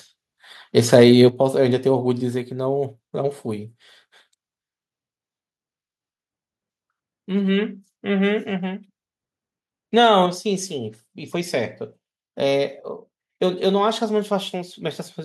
esse aí eu posso, eu ainda tenho orgulho de dizer que não, não fui. Uhum, uhum, uhum. Não, sim, sim, e foi certo. É, eu, eu não acho que as manifestações, manifestações